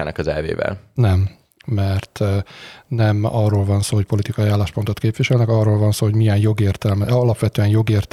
az elvével. Nem, mert nem arról van szó, hogy politikai álláspontot képviselnek, arról van szó, hogy milyen jogértelme, alapvetően